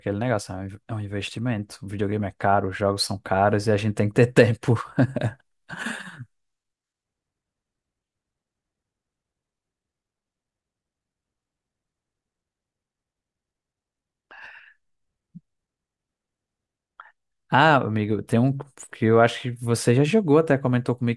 aquele negócio, é um é um investimento. O videogame é caro, os jogos são caros e a gente tem que ter tempo. Ah, amigo, tem um que eu acho que você já jogou, até comentou comigo